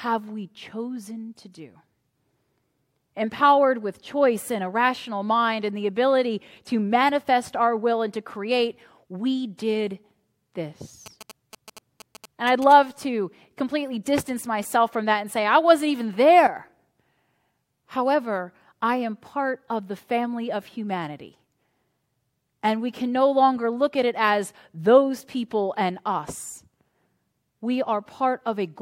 have we chosen to do? Empowered with choice and a rational mind and the ability to manifest our will and to create, we did this. And I'd love to completely distance myself from that and say, I wasn't even there. However, I am part of the family of humanity. And we can no longer look at it as those people and us we are part of a